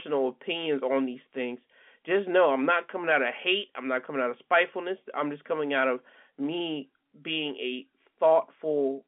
personal opinions on these things, just know I'm not coming out of hate. I'm not coming out of spitefulness. I'm just coming out of me being a thoughtful